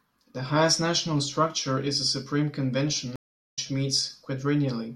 The highest national structure is the Supreme Convention, which meets quadrennially.